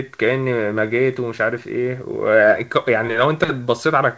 كأني ما جيت ومش عارف ايه و- ك- يعني لو انت بصيت على